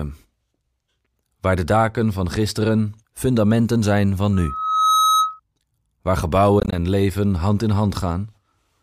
waar de daken van gisteren fundamenten zijn van nu, waar gebouwen en leven hand in hand gaan